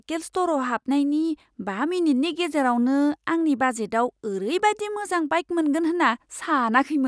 स्ट'रआव हाबनायनि बा मिनिटनि गेजेरावनो आंनि बाजेटआव ओरैबादि मोजां बाइक मोनगोन होन्ना सानाखैमोन!